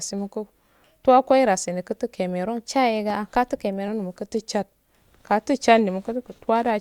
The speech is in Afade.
dasi muku tuwako kohle sera kutu kamerrron tcheyaya kato kamerron kutur tchadkutu tchad ehh mukutuwa